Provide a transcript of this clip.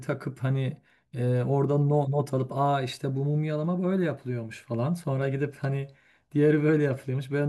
takıp hani e, orada no- not alıp aa işte bu mumyalama böyle yapılıyormuş falan. Sonra gidip hani diğeri böyle yapılıyormuş. Böyle